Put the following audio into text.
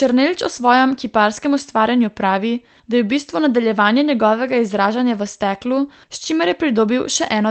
Černelč o svojem kiparskem ustvarjanju pravi, da je v bistvu nadaljevanje njegovega izražanja v steklu, s čimer je pridobil še eno